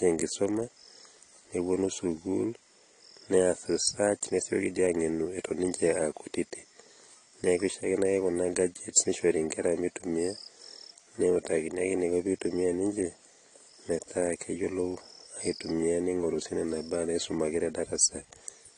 enkisuma, nepuonu sukuul. nees research nesioki aangenu eton ninche aakutitik. neku kishakino kuna enkanyit nishori nkera mitumia, neutakini ake mituma ninche metaa keyiolou aitumia ningoru sii nena baa naiumaki tedarasa.